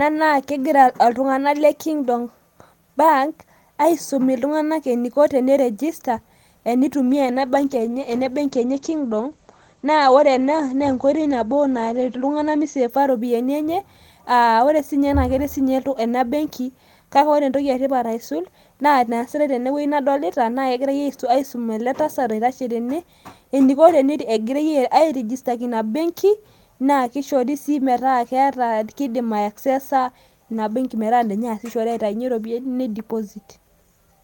naaa kegira iltungana le kingdom bank, aisum iltunganak eneiko teni register enitumia ena benki enye e kingdom. naa ore ena naa enkoitoi nabo naret iltungan miseefa iropiyiani enye.aa ore siii ninye ena keret sii ninye ena benki, kake ore entoki etipat aisul naa enaasitae tene wueji nadolita naa kegirae aisum ele tasat oitashe tene. eneiko tene, egirae airestiaki ina benki, naa kishori sii metaa kidima access ina benki enye aitayu iropiyiani ni deposit